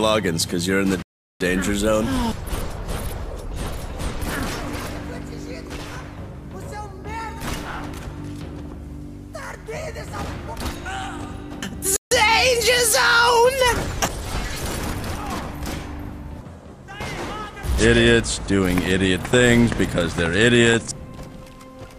Loggins, because you're in the danger zone. Danger zone! Idiots doing idiot things because they're idiots.